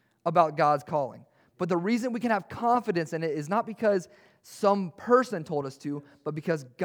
about God's calling. But the reason we can have confidence in it is not because some person told us to, but because